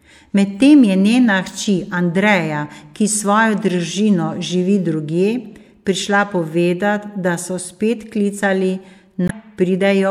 Medtem je njena hči Andreja, ki s svojo družino živi drugje, prišla povedat, da so spet klicali, pridejo